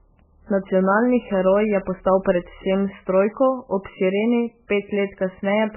Nacionalni heroj je postal predvsem s trojko ob sireni pet let kasneje